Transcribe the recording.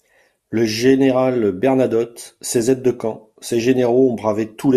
Le général Bernadotte, ses aides-de-camp, ses généraux ont bravé tous les